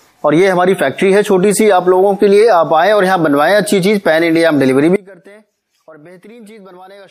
और ये हमारी फैक्ट्री है छोटी सी आप लोगों के लिए आप आएँ और यहाँ बनवाएं अच्छी चीज़ पैन इंडिया हम डिलीवरी